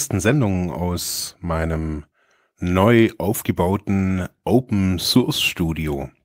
ersten Sendung aus meinem neu aufgebauten Open Source Studio.